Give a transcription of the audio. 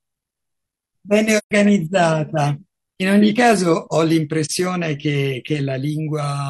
bene organizzata. In ogni caso ho l'impressione che, che la lingua